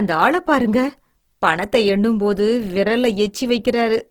அந்த ஆளப் பாருங்க. பணத்தை எண்ணும்போது விரல்ல எச்சி வைக்கிறாரு.